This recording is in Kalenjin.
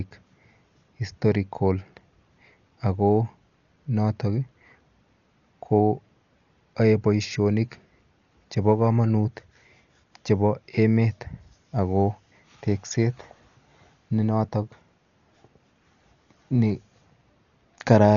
historical ako notok ko oe boishonik chepo komonut chepo emet ako tekset ne notok ni kararan